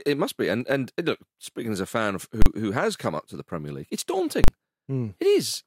it must be, and and look, speaking as a fan of who who has come up to the Premier League, it's daunting. Mm. It is,